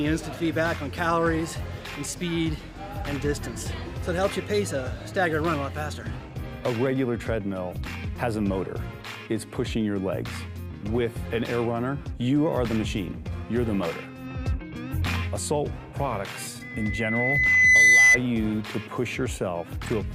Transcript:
instant feedback on calories and speed and distance. So it helps you pace a uh, staggered run a lot faster. A regular treadmill has a motor. It's pushing your legs. With an air runner, you are the machine. You're the motor. Assault products in general allow you to push yourself to a